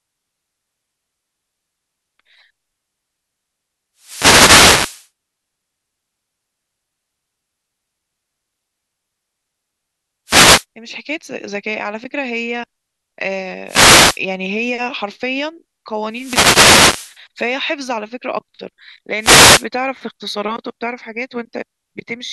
هي مش حكايه ذ- ذكاء على فكره هي آه يعني هي حرفيا قوانين بتمشي عليها فهي حفظ على فكره اكتر لان انت بتعرف اختصارات وبتعرف حاجات وانت بتمشي